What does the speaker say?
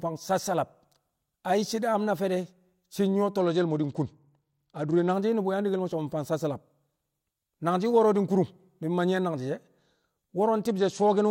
fang sassalab ai shi̱ daam na fe̱de̱ shi̱ nyu̱wo̱ to̱lo̱she̱ mo̱ di̱ kun a dure nangji̱ nu̱bu̱ yang dekkel mo̱ so̱ mu̱ fang sassalab nangji̱ wo̱ro̱ di̱ ku̱ru̱ng ni̱bị ma nyi̱ye̱n nangji̱ she̱ wo̱ro̱ ti̱bshe̱ su̱wo̱ki̱n